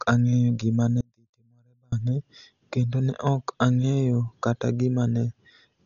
anig'eyo gima ni banig'e, kenido ni e ok onig'eyo kata gima ni e